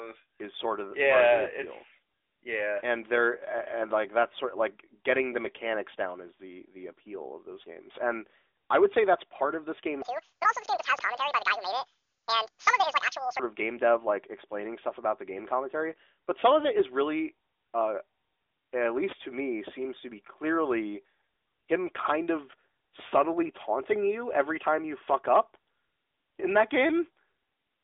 of is sort of yeah. Of it's yeah. And they're and like that's sort of like getting the mechanics down is the the appeal of those games. And I would say that's part of this game too, but also this game just has commentary by the guy who made it. And some of it is like actual sort of game dev like explaining stuff about the game commentary, but some of it is really uh at least to me seems to be clearly him kind of subtly taunting you every time you fuck up in that game